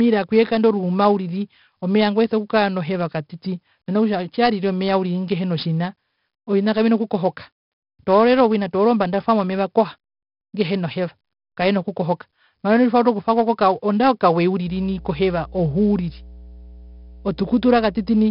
okuyeka indo oruuma indo ruuma uriri omeva ngo yesokukara noheva katiti mena rokutja tjiyarire omeva uriri ngehina otjina ovina kavina okukohoka. Toorera owina toora ombanda twa momeva koha, ngehena oheva kaena okukohoka. Nambano tjitwautu okutwako ko andae okawe uriri nai koheva ohu uriri nai koheva ohu uriri, otukutura katiti nai,